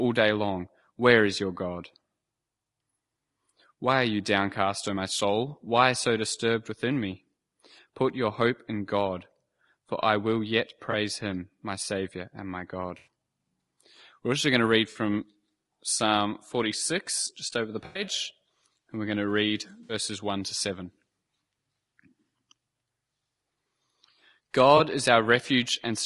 all day long, Where is your God? Why are you downcast, O my soul? Why so disturbed within me? Put your hope in God, for I will yet praise him, my Saviour and my God. We're also going to read from Psalm 46, just over the page, and we're going to read verses 1 to 7. God is our refuge and